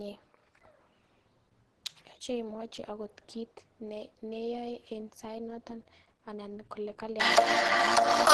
Yoche imwochi ogot kit ne neyoe en sainoton anan kole kalian.